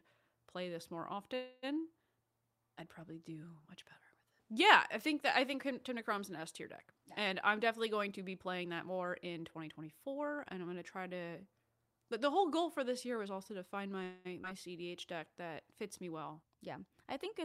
play this more often, I'd probably do much better yeah, I think that I think Tentacrom's an S tier deck. Yeah. And I'm definitely going to be playing that more in 2024 and I'm going to try to But the, whole goal for this year was also to find my my CDH deck that fits me well. Yeah. I think